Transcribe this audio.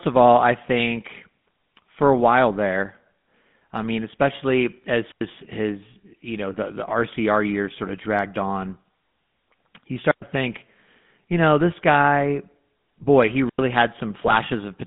of all, I think for a while there, I mean, especially as his his you know the the RCR years sort of dragged on, you start to think, you know, this guy, boy, he really had some flashes of